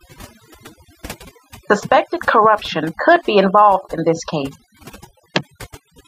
Suspected corruption could be involved in the case.